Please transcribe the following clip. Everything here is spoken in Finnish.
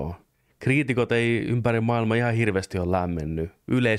Kriitikot ei ympäri maailmaa ihan hirveästi ole lämmennyt. Yleisöt